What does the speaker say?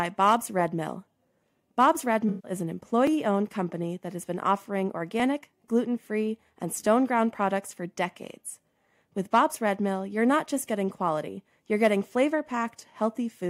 Bob's Red Mill. Bob's Red is an employee owned company that has been offering organic, gluten free, and stone ground products for decades. With Bob's Red Mill, you're not just getting quality, you're getting flavor packed, healthy food